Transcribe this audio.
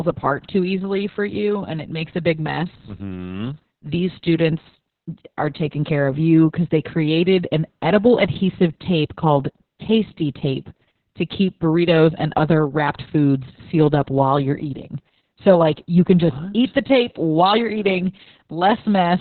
apart too easily for you and it makes a big mess, mm-hmm. these students are taking care of you because they created an edible adhesive tape called Tasty Tape to keep burritos and other wrapped foods sealed up while you're eating. So, like, you can just what? eat the tape while you're eating, less mess